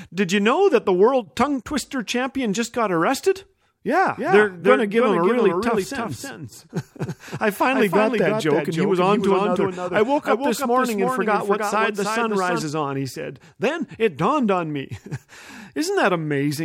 Did you know that the world tongue twister champion just got arrested? Yeah, they're going to give him a really tough sentence. I finally got that joke and he was on to another. I woke up this morning and forgot what side the sun rises on, he said. Then it dawned on me. Isn't that amazing?